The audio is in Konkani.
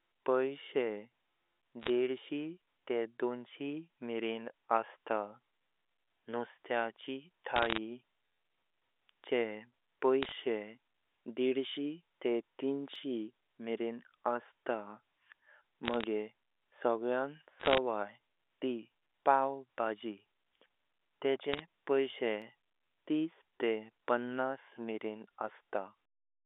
पैशे दिडशी ते दोनशे मापेरेन असता। नुस्त्याची थाळीचे पैशे दिडशी ते तीनशे मापेरेन असता। माझे सगळ्यान सवाई आसा ती पाव भाजी तेचे पैशे तीनशे ते पन्नास मापेरेन असता।